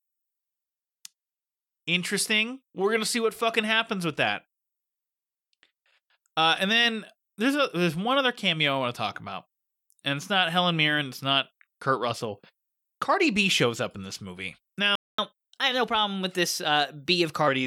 interesting. We're gonna see what fucking happens with that. Uh, and then there's a there's one other cameo I want to talk about, and it's not Helen Mirren, it's not Kurt Russell. Cardi B shows up in this movie. Now I have no problem with this uh, B of Cardi's,